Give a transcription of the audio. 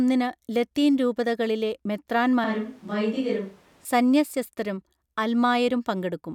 ലത്തീൻ രൂപതകളിലെ മെത്രാൻന്മാരും വൈദികരും സന്ന്യസ്യസ്ത്യരും അൽമായരും പങ്കെടുക്കും